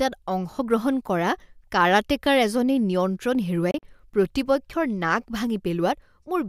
অংশগ্ৰহণ কৰা কাৰাটেকাৰ এজনে নিয়ন্ত্ৰণ হেৰুৱাই প্ৰতিপক্ষৰ নাক ভাঙি পেলোৱাত মোৰ